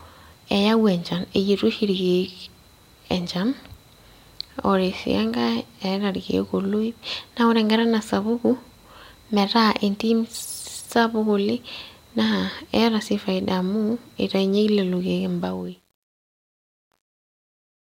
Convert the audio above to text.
eyau enchan eyietu oshi irkeek enchan ore sii enkae eeta irkeek oloip naa ore enkata nasapuku metaa entim sapuk oleng' naa keeta sii faida amu eitainyieki lelo keek imbaoi uh